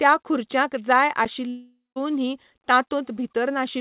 त्या खुर्च्याक जाय आशिल्ले स्क्रू न्ही तातूंत भितर नाशिल्ले.